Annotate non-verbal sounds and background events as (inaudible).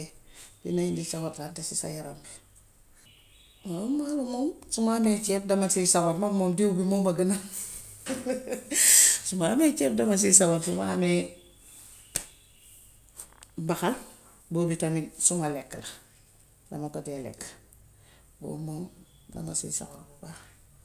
dana indi sawartante ci sa yaram bi. Waaw man moom su ma amee ceeb dama ciy sawar. Man moom diw bi bëgg naa ko. (laughs) Su ma amee ceeb dama siy sawar. Su ma amee mbaxal, boobu tamit suma lekk la. Dama ko dee lekk. Boobu moom dama siy sawar bu baax.